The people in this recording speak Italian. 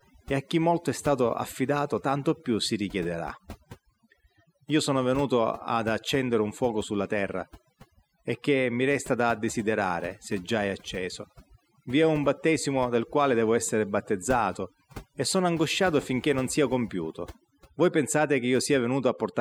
e a chi molto è stato affidato, tanto più si richiederà. Io sono venuto ad accendere un fuoco sulla terra, e che mi resta da desiderare, se già è acceso. Vi è un battesimo del quale devo essere battezzato, e sono angosciato finché non sia compiuto. Voi pensate che io sia venuto a portare